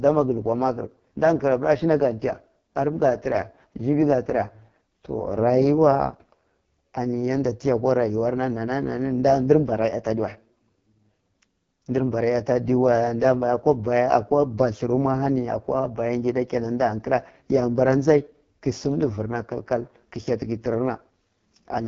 doma gi lukuwa maker nda kira pir ashina ka ti ya arpe ga tira ya gibi ka tira ya toh rayuwa ani yanda tiya kwa rayuwa na nana nor dandir bara iyati adi welindir boru iyati adiwe da akwa boya a kwa bwalirmwa ahani akwa bayan gida kenan nde kira yabara njai ke sim ndifir na kal-kal ke hyati ke tinar na ani